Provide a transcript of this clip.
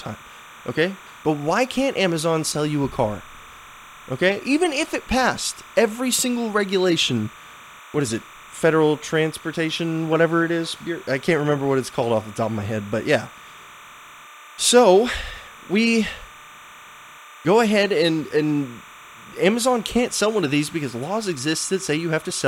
time, okay? But why can't Amazon sell you a car? Okay? Even if it passed every single regulation, what is it? Federal transportation, whatever it is. I can't remember what it's called off the top of my head, but yeah. So, we go ahead and and Amazon can't sell one of these because laws exist that say you have to sell